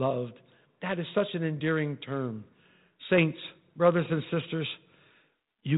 loved. That is such an endearing term. Saints, brothers, and sisters, you